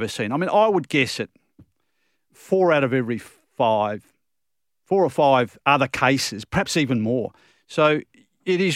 seen. I mean, I would guess it four out of every five, four or five other cases, perhaps even more. So it is